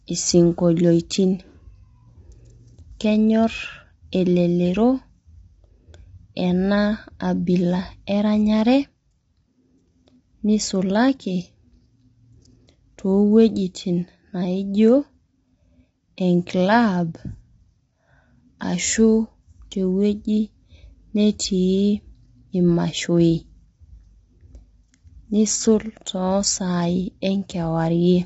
isinkoliotin. kenyor elelero ena abila eranyare nisulaki too wuejitin naijo e club ashu te wueji netii imashoi. nisul too sai enkerwarie.